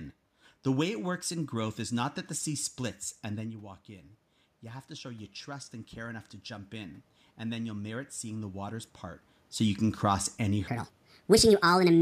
The way it works in growth is not that the sea splits and then you walk in. You have to show you trust and care enough to jump in, and then you'll merit seeing the waters part so you can cross any hurdle. Wishing you all an